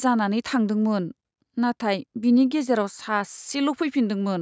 जानानै थांदोंमोन, नाथाय बिनि गेजेराव सासेल' फैफिन्दोंमोन।